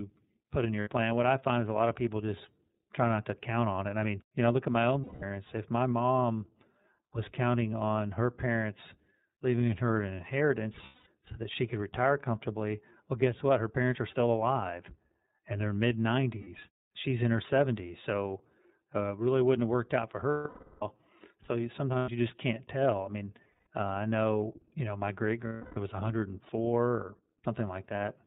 put in your plan what i find is a lot of people just try not to count on it. I mean, you know, look at my own parents. If my mom was counting on her parents leaving her an inheritance so that she could retire comfortably, well, guess what? Her parents are still alive and they're mid 90s. She's in her 70s. So, uh, really wouldn't have worked out for her well. So, you, sometimes you just can't tell. I mean, uh, I know, you know, my great was 104 or something like that.